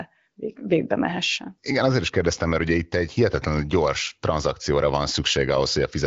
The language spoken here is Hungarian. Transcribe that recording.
vég, végbe mehessen. Igen, azért is kérdeztem, mert ugye itt egy hihetetlenül gyors tranzakcióra van szükség ahhoz, hogy a